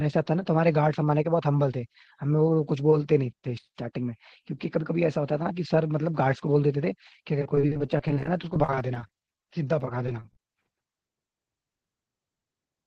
ऐसा था ना तुम्हारे गार्ड्स हमारे के बहुत हम्बल थे हमें वो कुछ बोलते नहीं थे स्टार्टिंग में क्योंकि कभी कभी ऐसा होता था कि सर मतलब गार्ड्स को बोल देते थे कि अगर कोई भी बच्चा खेलने आया ना तो उसको भगा देना सीधा भगा देना